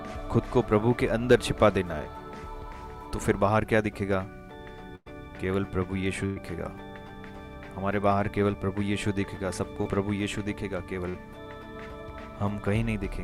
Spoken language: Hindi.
खुद को प्रभु के अंदर छिपा देना है तो फिर बाहर क्या दिखेगा केवल प्रभु यीशु दिखेगा हमारे बाहर केवल प्रभु यीशु दिखेगा सबको प्रभु यीशु दिखेगा केवल हम कहीं नहीं दिखेंगे